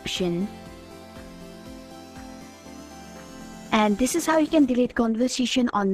option. And this is how you can delete conversation on